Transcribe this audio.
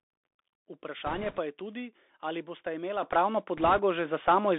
Vprašanje pa je tudi, ali bosta imela pravno podlago že za samo